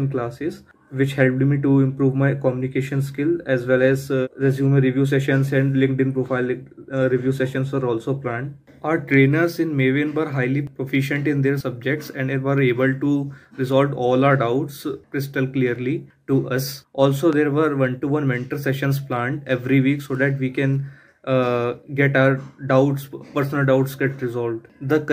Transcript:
classes which helped me to improve my communication skill as well as uh, resume review sessions and LinkedIn profile uh, review sessions were also planned. Our trainers in Maven were highly proficient in their subjects and were able to resolve all our doubts uh, crystal clearly to us. Also, there were one-to-one -one mentor sessions planned every week so that we can uh, get our doubts, personal doubts get resolved. The